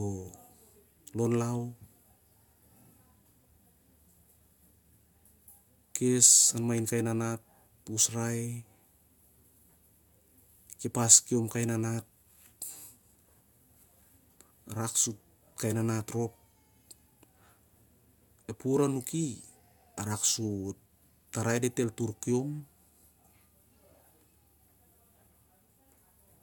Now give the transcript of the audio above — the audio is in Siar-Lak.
lon iau kes an main e nana mato usrai kepas kiom kai nanat rak su kai nanat rop ep ur a naki arak su tarai dit el tur kiom